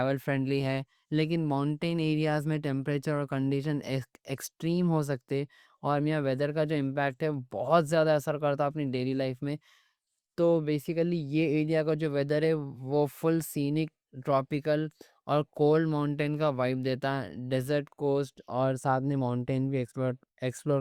ٹریول فرنڈلی ہے، لیکن مانٹین ایریاز میں ٹیمپریچر اور کنڈیشن ایکسٹریم ہو سکتے اور ویڈر کا جو امپیکٹ ہے بہت زیادہ اثر کرتا اپنی ڈیلی لائف میں۔ تو بسیکلی یہاں کا جو ویڈر ہے وہ فل سین ہے، ٹروپیکل اور کولڈ مانٹین کا وائب دیتا، ڈیزرٹ، کوسٹ اور ساتھ میں مانٹین بھی ایکسپلور